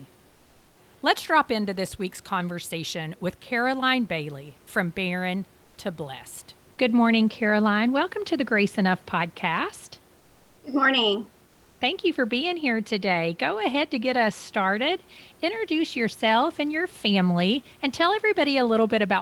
Let's drop into this week's conversation with Caroline Bailey from Barren to Blessed. Good morning, Caroline. Welcome to the Grace Enough podcast. Good morning. Thank you for being here today. Go ahead to get us started. Introduce yourself and your family and tell everybody a little bit about